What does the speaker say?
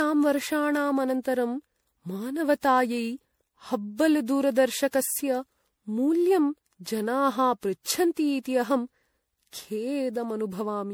वर्षाणाम् अनन्तरं, मानवतायै हब्बल्दूरदर्शकस्य मूल्यं जनाः पृच्छन्ति इति अहं खेदम् अनुभवामि।